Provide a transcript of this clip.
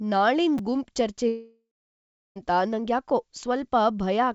ನಾಳಿನ್ ಗುಂಪ್ ಚರ್ಚೆಲಿ ಅಂತ ನಂಗ್ಯಾಕೋ ಸ್ವಲ್ಪ ಭಯ